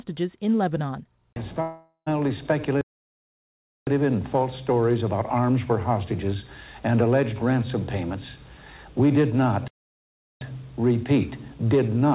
hostages in Lebanon. In spite wildly speculative and false stories about arms for hostages and alleged ransom payments, we did not, repeat, did not